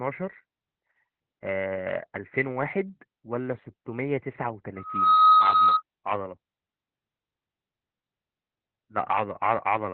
آه 2001 ولا 639 عظمة عضلة لا عض... عض... عضلة